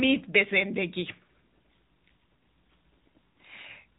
امید به زندگی